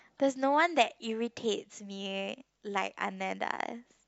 there's no one that irritates me like Aneda